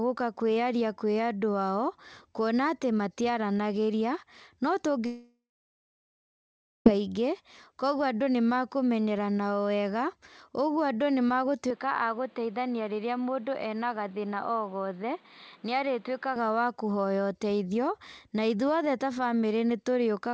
gũka kwĩyaria kwĩ andũ ao, kuona atĩ matiaranagĩria, no tũngĩtwĩka kaingĩ, koguo andũ nĩmekũmenyerana o wega, ũguo andũ nĩmagũtwĩka a gũteithania rĩrĩa mũndũ ena gathĩna o gothe, nĩarĩtwĩkaga wa kũhoya ũteithio, na ithuothe ta bamĩrĩ nĩtũrĩũkaga